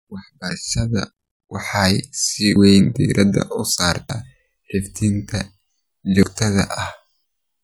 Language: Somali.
Waxbarashada waxay si weyn diiradda u saartaa xifdinta joogtada ah.